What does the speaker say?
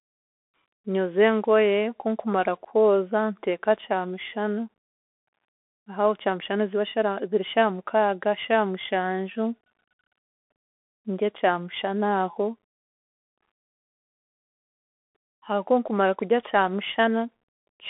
nyoze engoye, kunkumara kwoza, nteeka kyamushana, ndye kyamushana aho, aho kunkumara kurya kyamushana,